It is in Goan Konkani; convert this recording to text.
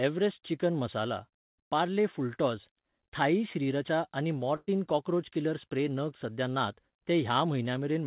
Everest chicken masala, Parle full toss, Thai sriracha आनी मोर्टीन कॉकरोच किलर स्प्रे नग सद्या नात, ते ह्या म्हयन्या मेरेन